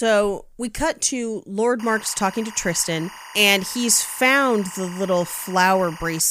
So we cut to Lord Mark's talking to Tristan, and he's found the little flower bracelet,